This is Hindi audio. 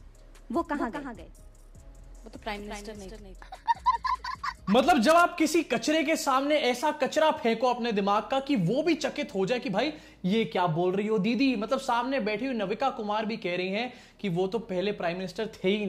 वो कहां गए वो तो प्राइम मिनिस्टर नहीं मतलब जब आप किसी कचरे के सामने ऐसा कचरा फेंको अपने दिमाग का कि वो भी चकित हो जाए कि भाई ये क्या बोल रही हो दीदी मतलब सामने बैठी हुई नविका कुमार भी कह रही हैं कि वो तो पहले प्राइम मिनिस्टर थे ही